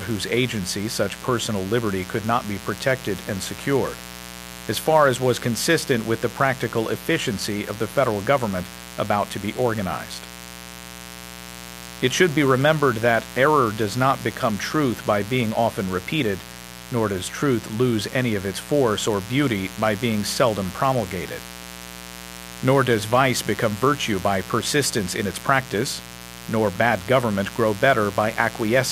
whose agency such personal liberty could not be protected and secured, as far as was consistent with the practical efficiency of the federal government about to be organized. It should be remembered that error does not become truth by being often repeated, nor does truth lose any of its force or beauty by being seldom promulgated. Nor does vice become virtue by persistence in its practice, nor bad government grow better by acquiescence